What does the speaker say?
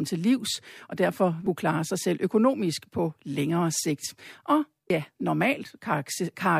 til livs, og derfor kunne klare sig selv økonomisk på længere sigt. Og ja, normalt